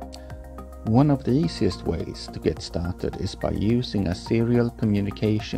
One of the easiest ways to get started is by using a serial communications